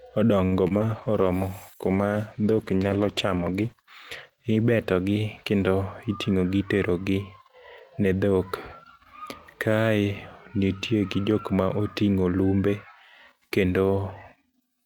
odongo ma oromo kuma dhok nyalo chamogi ibetogi kendo iting'o gi iterogi ne dhok. Kae nitie gi jokma oting'o lumbe kendo